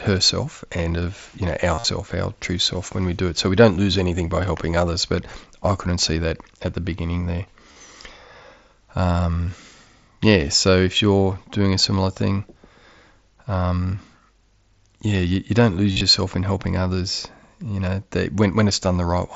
herself and of you know ourself, our true self when we do it. So we don't lose anything by helping others, but I couldn't see that at the beginning there. Um, yeah, so if you're doing a similar thing, um, yeah, you, you don't lose yourself in helping others. You know, they, when when it's done the right